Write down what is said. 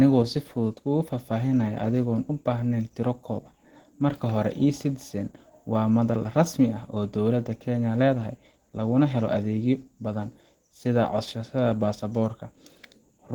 anigoo si fudud kuugu fahfaahinaya, adigoon u baahnayn tiro koob: Marka hore, eCitizen waa madal rasmi ah oo dowladda Kenya leedahay, laguna helo adeegyo badan sida codsashada baasaboorka,